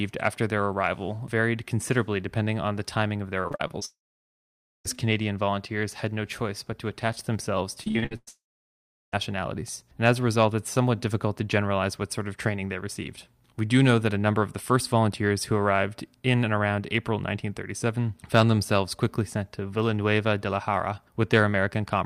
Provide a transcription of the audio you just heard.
after their arrival varied considerably depending on the timing of their arrivals Canadian volunteers had no choice but to attach themselves to units nationalities, and as a result, it's somewhat difficult to generalize what sort of training they received. We do know that a number of the first volunteers who arrived in and around April 1937 found themselves quickly sent to Villanueva de la Jara with their American